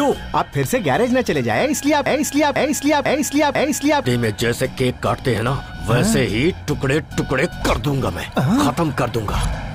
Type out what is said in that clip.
क्यों आप फिर से गैरेज न चले जाए इसलिए आपकी बर्थडे में जैसे केक काटते है ना वैसे हाँ? ही टुकड़े टुकड़े कर दूंगा मैं हाँ। खत्म कर दूंगा